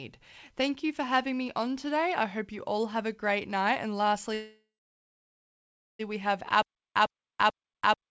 Thank you for having me on today. I hope you all have a great night. And lastly, we have ABBA,